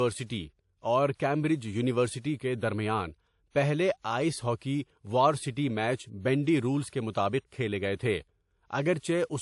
university اور Cambridge university کے درمیان پہلے ice hockey varsity match bandy rules کے مطابق کھیلے گئے تھے، اگر چہ اس